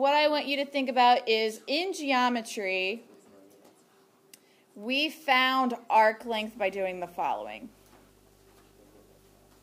what I want you to think about is in geometry, we found arc length by doing the following.